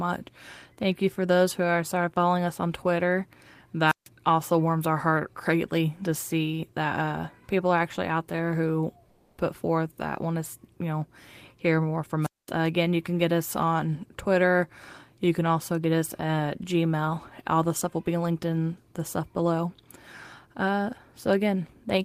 much. Thank you for those who are started following us on Twitter. That also warms our heart greatly to see that uh, people are actually out there who put forth that want to, you know, hear more from Uh, again, you can get us on Twitter, you can also get us at Gmail. All the stuff will be linked in the stuff below. Uh, so again, thank